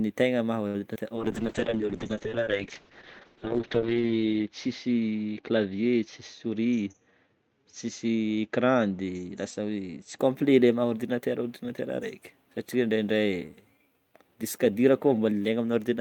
ny maha ordinateur ny ordinateur araika raha ohatra hoe tsisy clavier, tsisy souris, tsisy écran de lasa hoe tsy complet élément ny ordinateur-ordinateur anaky reka satria indraindray ny disque dur koa mbola ilaina amin'ny